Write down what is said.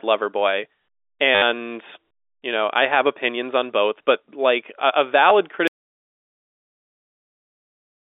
Lover Boy, and you know I have opinions on both, but like a, a valid criticism